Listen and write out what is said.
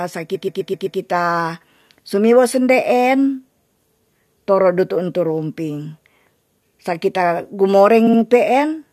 sa kita sumiwo sendeen toro du tuun tu rumping. sa kita gumoreng peen,